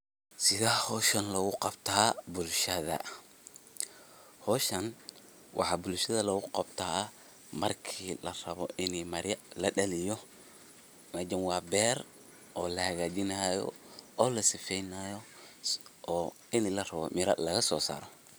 Sethee hooshan lagu Qabtah bulshada, hooshan waxa bulshada lagu Qabtah marki laraboh ini ladaliyoh meshan wa beer oo la hakajeenahayoo oo la sifeeynayo oo ini laraboh ini